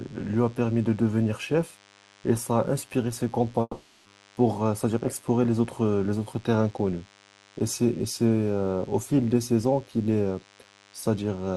lui a permis de devenir chef et ça a inspiré ses compagnons pour, euh, c'est-à-dire explorer les autres, euh, les autres terres inconnues. Et c'est et c'est, euh, au fil des saisons qu'il est, euh, c'est-à-dire euh,